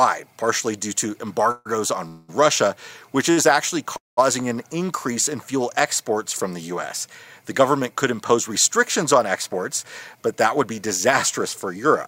partially due to embargoes on Russia, which is actually causing an increase in fuel exports from the US. The government could impose restrictions on exports, but that would be disastrous for Europe.